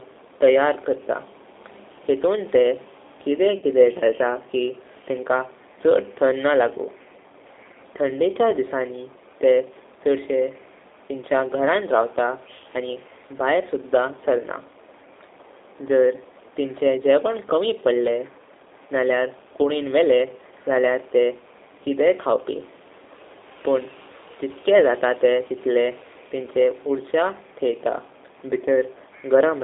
तयार करता, हितून तेह किदे किदे गलता की तिंका छड थांद ना लागू। थाडे चा दिसानी तेह छाशे तिंचा घरान रावता आनी बाहिर सुद्धा सारना। जार तिंचे गेवण कमी पडले नल्यार कोनिन वेला जाल्यार तेह किदेय खवपी। पण जित्के जाता ते तितले तिंची ऊर्जा ठेईता भीतर गरम